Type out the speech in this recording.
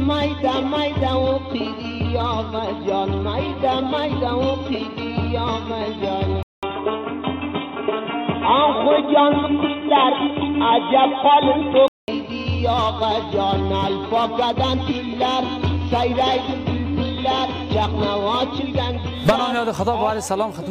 مایده مایده و قیدی آقا جان مایده مایده و قیدی آقا جان آخو جان کشتر عجب حال تو قیدی آقا جان الفا بدن دیلر سیره دیلر چقنوا چلگن به نام خدا با سلام